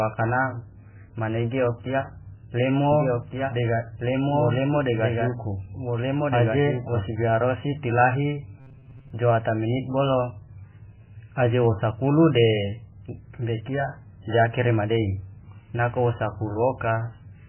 waakana manege okia lemo de gasi uku aje wosi biar osi tilahi joata menit bolo aje wo sakulu de okia de akere madei nako wo sakulu oka